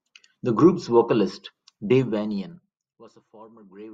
The group's vocalist, Dave Vanian, was a former